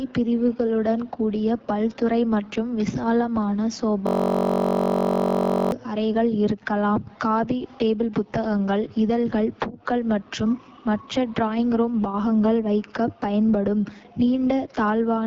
பிரிவுகளுடன் கூடிய பல்துறை மற்றும் விசாலமான சோபா. அறைகள் இருக்கலாம். காபி டேபிள்புத்தகங்கள், இதழ்கள், பூக்கள் மற்றும் மற்ற டிராயிங் ரூம் பாகங்கள் வைக்கப் பயன்படும் நீண்ட, தாழ்வான